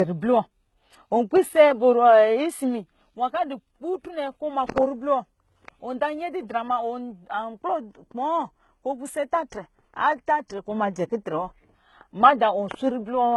ribu wɔ ɔ pasa isimi nwa kɔ adu kpua tru nɛ kɔ ɔma ko ribli wɔ wɔnda nyɛ didra ma akplɔ kpɔɔ kɔ? Pisɛ atatrɛ kɔ ɔ ma jɛ ki trɛ wɔ mada wɔn swi ribli wɔ